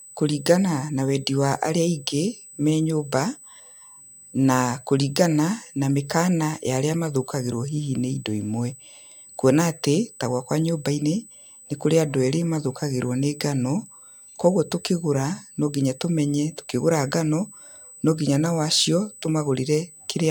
kũringana na wendi wa arĩa aingĩ me nyũmba, na kũringana na mĩkana ya arĩa mathũkagĩrwo hihi nĩ indo imwe. Kuona atĩ ta gwakwa nyũmba-inĩ, nĩ kũrĩ andũ erĩ mathũkagĩrwo nĩ ngano, kogwo tũkĩgũra, no nginya tũmenye, tũkĩgũra ngano, no nginya onao acio tũmagũrĩre kĩrĩa